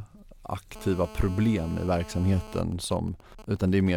aktiva problem i verksamheten som, utan det är mer